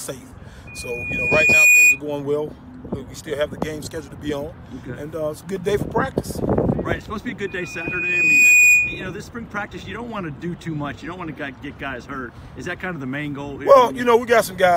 safe. So, you know, right now things are going well. We still have the game scheduled to be on. Okay. And uh, it's a good day for practice. Right, it's supposed to be a good day Saturday. I mean, that you know, this spring practice, you don't want to do too much. You don't want to get guys hurt. Is that kind of the main goal here? Well, you know, we got some guys